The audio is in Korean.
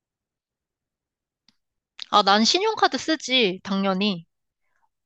아, 난 신용카드 쓰지, 당연히.